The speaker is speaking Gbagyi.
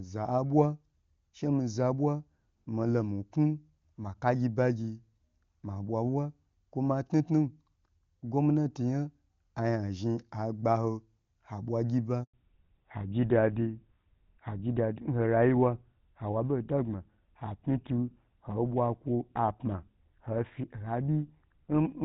ze abwa she mi zabwa milo miknu maka gyi ba gyi ma bwa bwa kuma tnu-tnu gomnati yan an ha zhn abwaho an zhn a gba ho ha bwa gyiba aji dadi haji da di nho rayiwa awo bo dagbma hapmi tu ho bwa kwo apma ofi oha byi n n